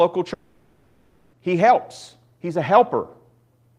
local he helps, he's a helper.